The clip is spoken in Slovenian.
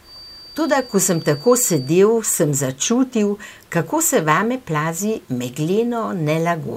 Toda ko sem tako sedel, sem začutil, kako se vame plazi megleno nelagodje.